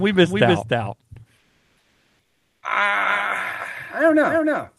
we missed out Ah, I don't know.